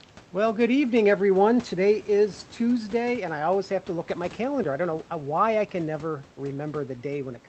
Well, good evening, everyone. Today is Tuesday, and I always have to look at my calendar. I don't know uh, why I can never remember the day when it